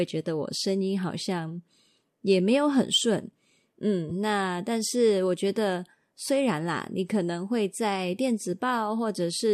觉得我声音好像也没有很顺。嗯，那但是我觉得，虽然啦，你可能会在电子报或者是